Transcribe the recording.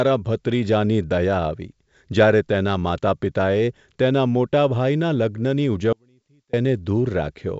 મારા ભત્રીજાની દયા આવી, જ્યારે તેનાં માતા પિતાએ તેના મોટા ભાઈના લગ્નની તેને દૂર રાખ્યો.